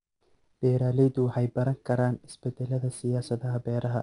Beeraleydu waxay baran karaan isbeddelada siyaasadaha beeraha.